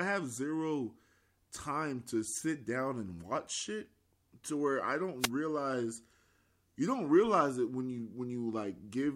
have zero time to sit down and watch shit to where I don't realize you don't realize it when you when you like give